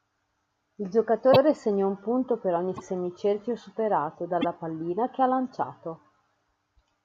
Il giocatore segna un punto per ogni semicerchio superato dalla pallina che ha lanciato.